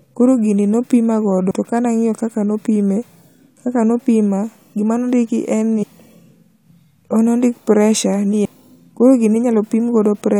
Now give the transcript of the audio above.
Koro gini nopima godo to ka nang'iyo kaka nopima, gima nondiki en ni nondik [cs[pressure ni Koro gini inyslo pim godo